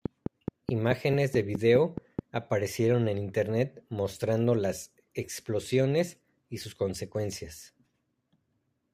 Imágenes de video aparecieron en internet mostrando las explosiones y sus consecuencias.